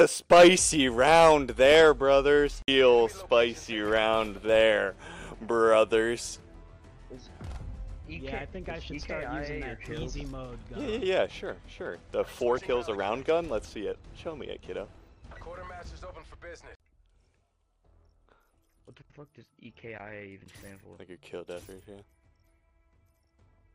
a spicy round there, brothers. Real spicy round there, brothers. Yeah, I think I should start using that easy mode gun. Yeah, yeah, yeah, sure, sure. The four kills a round gun? Let's see it. Show me it, kiddo. Quartermaster's open for business. What the fuck does EKIA even stand for? Like a kill death ratio.